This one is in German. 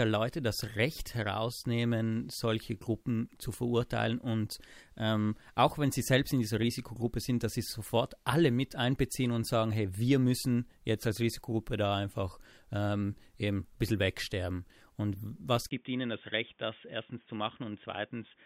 Leute das Recht herausnehmen, solche Gruppen zu verurteilen und ähm, auch wenn sie selbst in dieser Risikogruppe sind, dass sie sofort alle mit einbeziehen und sagen, hey, wir müssen jetzt als Risikogruppe da einfach ähm, eben ein bisschen wegsterben. Und was gibt ihnen das Recht, das erstens zu machen und zweitens